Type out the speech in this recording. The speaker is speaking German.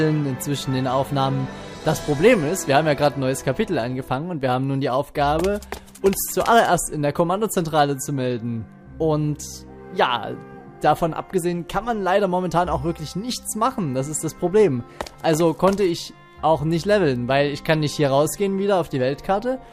leveln inzwischen den Aufnahmen. Das Problem ist, wir haben ja gerade ein neues Kapitel angefangen und wir haben nun die Aufgabe, uns zuallererst in der Kommandozentrale zu melden. Und ja, davon abgesehen kann man leider momentan auch wirklich nichts machen. Das ist das Problem. Also konnte ich auch nicht leveln, weil ich kann nicht hier rausgehen wieder auf die Weltkarte